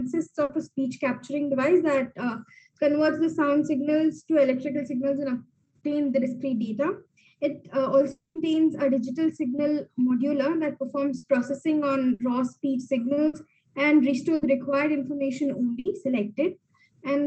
consists of a speech capturing device that uh, converts the sound signals to electrical signals and obtain the discrete data. It uh, also contains a digital signal modular that performs processing on raw speech signals and restore the required information only selected. And